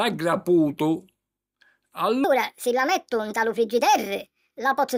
graputu, allura si la mettu nta lu frigiderri la pozzu